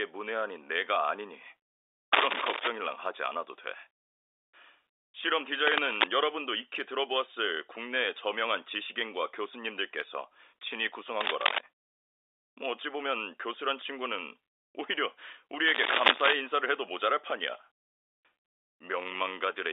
문외한인 내가 아니니 그런 걱정일랑 하지 않아도 돼. 실험 디자인은 여러분도 익히 들어보았을 국내의 저명한 지식인과 교수님들께서 친히 구성한 거라네. 뭐 어찌 보면 교수란 친구는 오히려 우리에게 감사의 인사를 해도 모자랄 판이야. 명망가들의